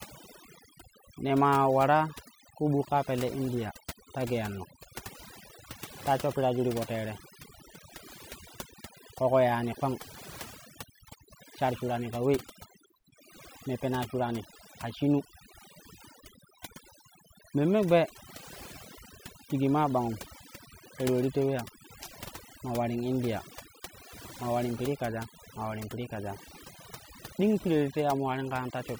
ne maa ulara ku buk kaa pelle india ta geyanno tashsho piraju ti po teere ƙoƙo yani kpang shar surani ka ule, me penaa shurani shinu. Memme gbe shigi maa bagum ke ti ule ti tewi ya ma ularin india ma ularin piri kajaa, ma ularin prir kajaa ding piree ti twei ya mo ularin ka an tashsho